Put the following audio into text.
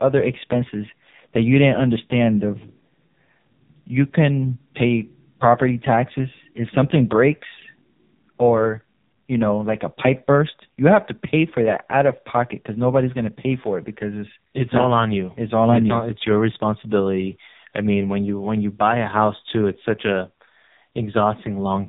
other expenses that you didn't understand of you can pay property taxes if something breaks or you know like a pipe burst you have to pay for that out of pocket because nobody's going to pay for it because it's it's not, all on you it's all on it's you all, it's your responsibility i mean when you when you buy a house too it's such a exhausting long